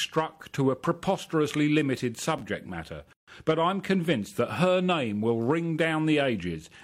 struck to a preposterously limited subject matter, but I'm convinced that her name will ring down the ages,